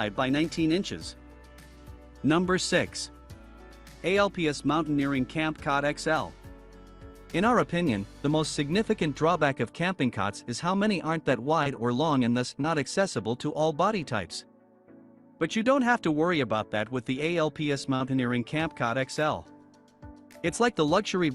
by 19 inches. Number 6. ALPS Mountaineering Camp Cot XL. In our opinion, the most significant drawback of camping cots is how many aren't that wide or long and thus not accessible to all body types. But you don't have to worry about that with the ALPS Mountaineering Camp Cot XL. It's like the luxury